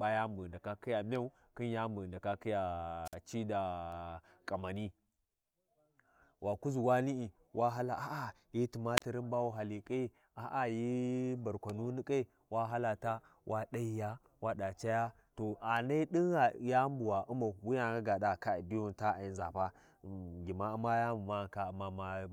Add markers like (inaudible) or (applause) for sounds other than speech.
p’a yani bu ghi ndaka khiya myau, ghi ndaka khiya cida ƙamani, wa kuʒi wani’i wa hala a’a, hyi timaturin ba wu hali kye? Aa hyi barkwanoni kyei, wa hala fa wa t’iya, waɗa caya’a to a lai ɗingha yani buwa Ummau, wi a ndaka gi ɗa kai duyuni tani ai nʒa pa, mjn-gyama Umma yani bu ma (hesitation) ndaka Umma